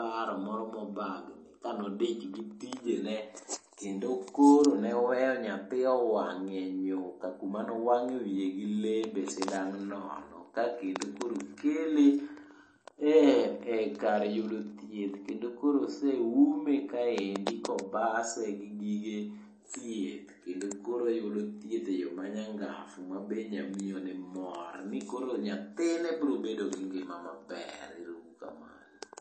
paro moro mobagni kane odich gi tijene kendo koro ne oweyo nyathi owang' e nyuka koma ne owang'o wiye gi lepe sidang' nono ,ka kendo koro okele e lkar yudo thieth, kendo koro oseume kaendi kobase gi gige thieth kendo koro oyudo thieth e yo manyangafu ma be nyamiyoni mor ni koro nyathine birobedo gi ngima maber. Ero uru kamano.